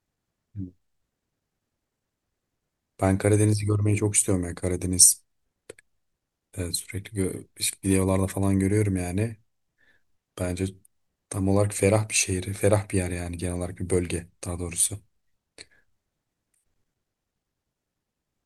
Ben Karadeniz'i görmeyi çok istiyorum ya. Karadeniz Evet, sürekli gö- işte videolarda falan görüyorum yani. Bence tam olarak ferah bir şehir, ferah bir yer yani genel olarak bir bölge daha doğrusu.